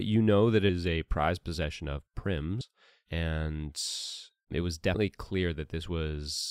you know that it is a prized possession of Prim's, and it was definitely clear that this was